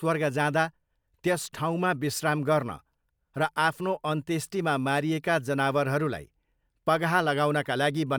स्वर्ग जाँदा त्यस ठाउँमा विश्राम गर्न र आफ्नो अन्त्येष्टिमा मारिएका जानवरहरूलाई पगाहा लगाउनका लागि